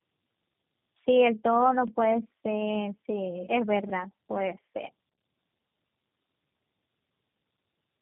sí, el tono puede ser, sí, es verdad, puede ser.